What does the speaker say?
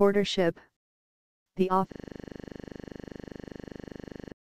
Recordership The office